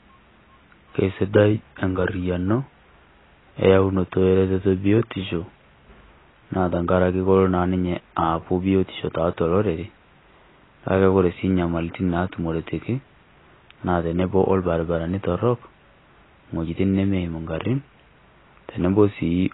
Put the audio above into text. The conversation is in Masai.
Kesidai enkariyiano, eyaunoto eretoto ebiotisho, naa tenkaraki kelo naa ninye aaku biotisho tiatua olorere, kake ore naa enyamalitin naatumoretiki naa tenebo olbarabarani torrok, ewuejitin nemeim inkarrin otenebo naa